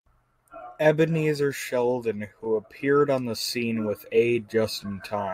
Ebenezer Sheldon, who appeared on the scene with aid just in time.